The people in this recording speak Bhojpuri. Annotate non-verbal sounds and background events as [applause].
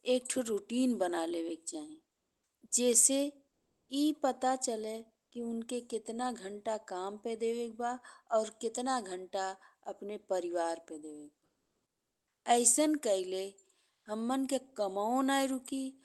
एक ठो रूटीन बना लेवक चाही जेसे ई पता चले कि उनके केतना घण्टा काम पे देवेक बा और केतना घण्टा अपने परिवार पे देवेक बा। अइसन कइले [noise] हम्मन के कमाओ नहीं रुकी